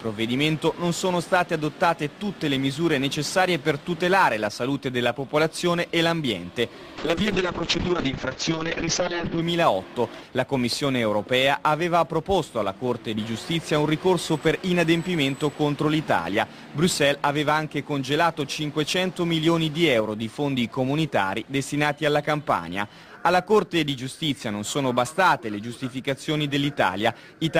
provvedimento, non sono state adottate tutte le misure necessarie per tutelare la salute della popolazione e l'ambiente. L'avvio della procedura di infrazione risale al 2008. La Commissione europea aveva proposto alla Corte di Giustizia un ricorso per inadempimento contro l'Italia. Bruxelles aveva anche congelato 500 milioni di euro di fondi comunitari destinati alla Campania. Alla Corte di Giustizia non sono bastate le giustificazioni dell'Italia, Italia